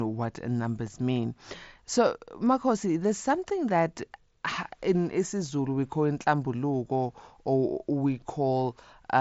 what numbers mean. So, Makhosi, there's something that in isiZulu we call inhlambuluko or we call